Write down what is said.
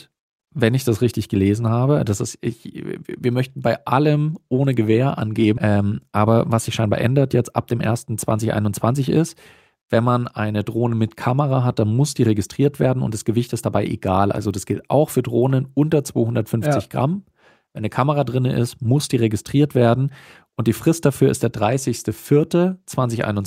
wenn ich das richtig gelesen habe. Das ist, ich, wir möchten bei allem ohne Gewehr angeben. Ähm, aber was sich scheinbar ändert jetzt ab dem 1.2021 ist, wenn man eine Drohne mit Kamera hat, dann muss die registriert werden und das Gewicht ist dabei egal. Also das gilt auch für Drohnen unter 250 ja. Gramm. Wenn eine Kamera drin ist, muss die registriert werden und die Frist dafür ist der 30.04.2021.